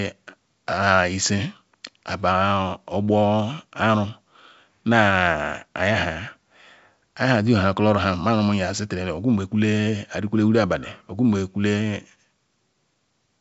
ise abarogboraru naya laya maya ha dukolo ma nu rum yezi arikwo wiri abali otunje kwek